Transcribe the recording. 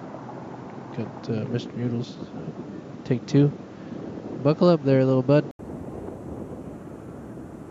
Got uh, Mr. Noodles. Take two. Buckle up there, little bud.